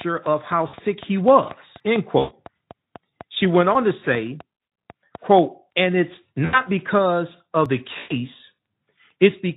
of how sick he was, end quote. She went on to say, quote, and it's not because of the case. It's